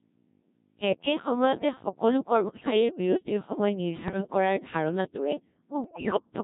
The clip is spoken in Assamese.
একে সময়তে সকলো কৰ্মচাৰীৰ বিৰতিৰ সময় নিৰ্ধাৰণ কৰাৰ ধাৰণাটোৱে মোক বিৰক্ত